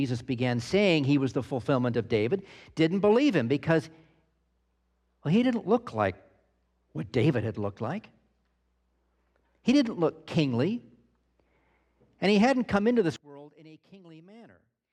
Jesus began saying he was the fulfillment of David didn't believe him because, well, he didn't look like what David had looked like. He didn't look kingly, and he hadn't come into this world in a kingly manner.